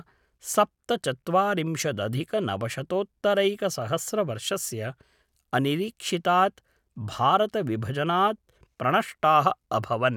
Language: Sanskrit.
सप्तचत्वारिंशदधिकनवशतोत्तरैकसहस्रवर्षस्य अनिरीक्षितात् भारतविभजनात् प्रणष्टाः अभवन्।